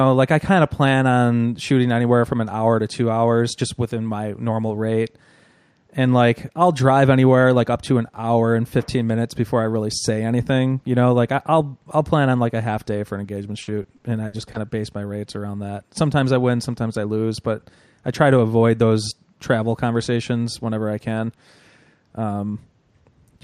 know, like I kind of plan on shooting anywhere from an hour to two hours, just within my normal rate. And like I'll drive anywhere like up to an hour and fifteen minutes before I really say anything. You know, like I, will I'll plan on like a half day for an engagement shoot, and I just kind of base my rates around that. Sometimes I win, sometimes I lose, but I try to avoid those travel conversations whenever I can. Um,